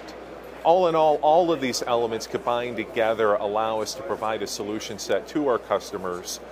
All in all, all of these elements combined together allow us to provide a solution set to our customers